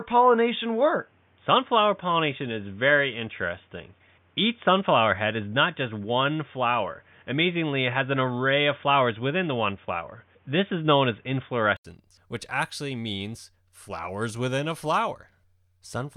pollination work? Sunflower pollination is very interesting. Each sunflower head is not just one flower. Amazingly, it has an array of flowers within the one flower. This is known as inflorescence, which actually means flowers within a flower.